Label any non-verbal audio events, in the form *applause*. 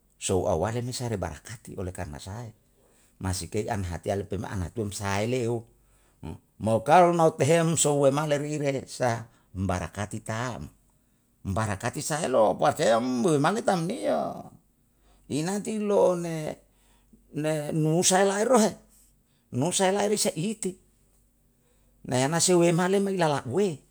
Sou awale me se rei barakati oleh karna sahae? Masikei an hatiya le'e pe mai ana tuem sahae le'e *unintelligible* *hesitation* mo kalu mau tehem sou waemale ri'i re sa um barakati tau. Um barakati saelo bafe um waemale tam nei *unintelligible* i nanti lo'on *unintelligible* nunusa i laher *unintelligible* nunusa i laher isa i hite, nae ana si waemale me lala kuwe